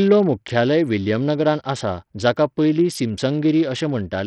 जिल्हो मुख्यालय विल्यमनगरांत आसा, जाका पयलीं सिमसंगिरी अशें म्हण्टाले.